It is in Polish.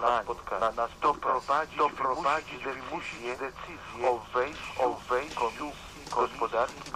wezwaniu na, na spotkaniu doprowadzić, wymusić decyzję o wejściu Komisji